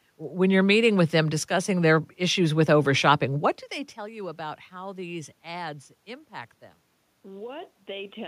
when you're meeting with them discussing their issues with over shopping what do they tell you about how these ads impact them what they